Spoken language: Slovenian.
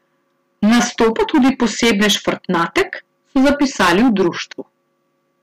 Nastopa tudi posebnež Frtnatek, so zapisali v društvu.